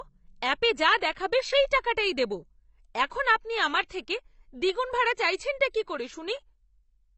অ্যাপে যা দেখাবে সেই টাকাটাই দেব। এখন আপনি আমার থেকে দ্বিগুণ ভাড়া চাইছেনটা কী করে শুনি!